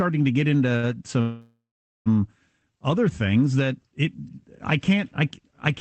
starting to get into some other things that it I can't I I